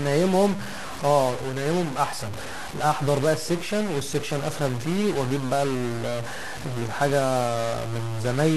نايمهم اه ونايمهم احسن لا احضر بقى السكشن والسكشن افهم فيه واجيب بقى ال- الحاجة من زمايلي